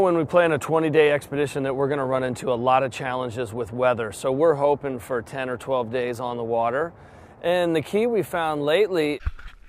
when we plan a 20 day expedition that we're gonna run into a lot of challenges with weather. So we're hoping for 10 or 12 days on the water. And the key we found lately,